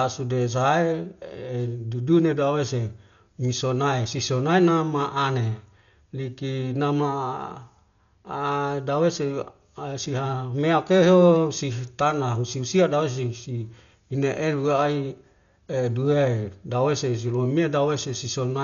tasudes sahae e dudune daweise misonae sisonae na ma'ane liki nama'a a dawei seilua a siha meak keho siftanam siusia dawei si si ine'e guarai e duwe dawei silu silu wamia dawei sesi sinoa'e